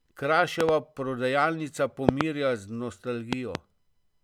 Kraševa prodajalnica pomirja z nostalgijo.